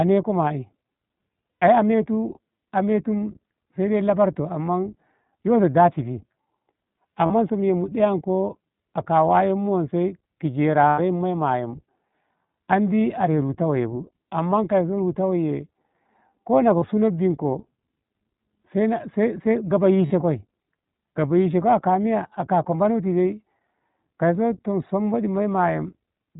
wane koi ma'i a metu sai dai labarto amma datiti amma som ye mu deyanko aka wayonmu wonse ki jerare maima'e andi are ruta woi bu amma kaiso ruta woi kona ko suno binko sai sai gaba yishe koi gaba yishe koi aka miya ko manoti dai aka sombodi woimaye